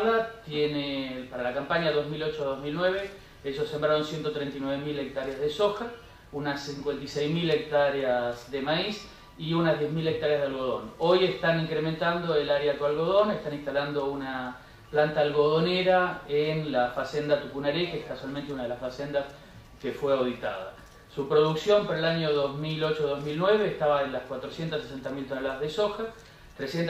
tiene para la campaña 2008-2009, ellos sembraron 139.000 hectáreas de soja, unas 56.000 hectáreas de maíz, y unas 10.000 hectáreas de algodón. Hoy están incrementando el área con algodón, están instalando una planta algodonera en la facenda Tucunaré, que es casualmente una de las facendas que fue auditada. Su producción para el año 2008-2009 estaba en las 460.000 toneladas de soja,